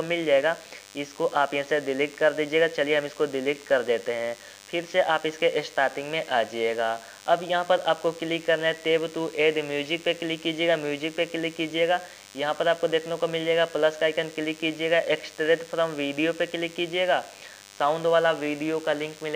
मिल जाएगा इसको आप यहाँ से डिलीट कर दीजिएगा चलिए हम इसको डिलीट कर देते हैं फिर से आप इसके स्टार्टिंग में आ जाइएगा अब यहाँ पर आपको क्लिक करना है टेब टू एड म्यूजिक पे क्लिक कीजिएगा म्यूजिक पे क्लिक कीजिएगा यहाँ पर आपको देखने को मिल जाएगा प्लस का आइकन क्लिक कीजिएगा एक्सट्रेट फ्रॉम वीडियो पे क्लिक कीजिएगा साउंड वाला वीडियो का लिंक